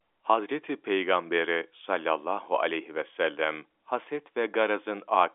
Hazreti Peygamber'e sallallahu aleyhi ve sellem haset ve garazın